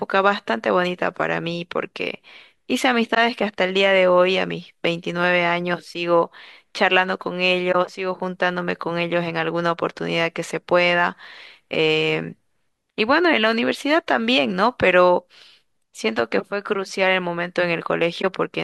época bastante bonita para mí porque hice amistades que hasta el día de hoy, a mis 29 años, sigo charlando con ellos, sigo juntándome con ellos en alguna oportunidad que se pueda. em, y bueno, en la universidad también, ¿no? Pero siento que fue crucial el momento en el colegio porque